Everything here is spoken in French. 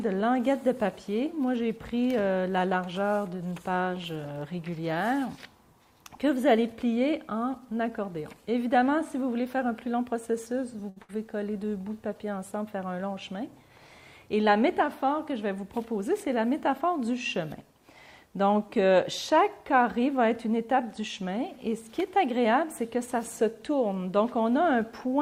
de languettes de papier. Moi, j'ai pris euh, la largeur d'une page régulière que vous allez plier en accordéon. Évidemment, si vous voulez faire un plus long processus, vous pouvez coller deux bouts de papier ensemble, faire un long chemin. Et la métaphore que je vais vous proposer, c'est la métaphore du chemin. Donc, euh, chaque carré va être une étape du chemin et ce qui est agréable, c'est que ça se tourne. Donc, on a un point